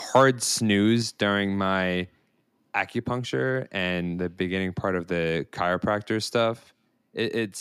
hard snooze during my acupuncture and the beginning part of the chiropractor stuff it, it's